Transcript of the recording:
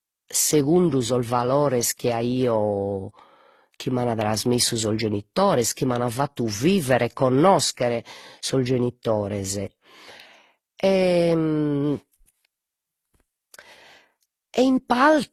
segundu sos valores chi aio, chi m'an trasmissu sos genitores, chi m'an fattu viver e connoscher sos genitores e e in parte